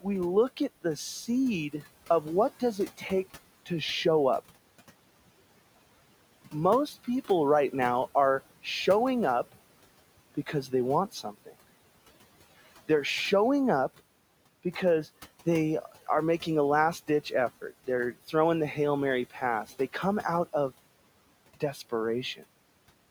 we look at the seed of what does it take to show up? Most people right now are showing up because they want something. They're showing up because they are making a last ditch effort. They're throwing the Hail Mary pass. They come out of desperation.